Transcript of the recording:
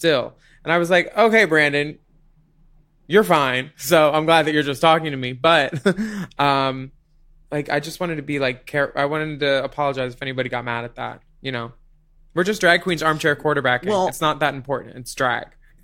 still. And I was like, okay, Brandon, you're fine. So I'm glad that you're just talking to me. But um, like I just wanted to be like care I wanted to apologize if anybody got mad at that, you know. We're just drag queens armchair quarterbacking. Well, it's not that important. It's drag.